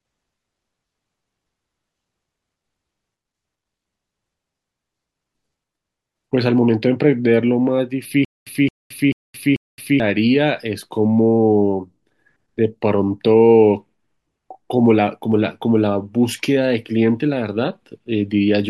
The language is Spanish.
Pues al momento de emprender, lo más difícil consideraría es como de pronto, como la, como la, como la búsqueda de cliente, la verdad, eh, diría yo